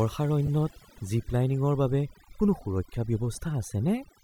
বৰ্ষাৰণ্যত জিপ-লাইনিংৰ বাবে কোনো সুৰক্ষা ব্যৱস্থা আছেনে?